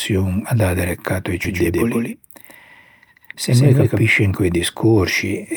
à dâ de reccatto a-i ciù deboli. Se no e capiscien co-i descorsci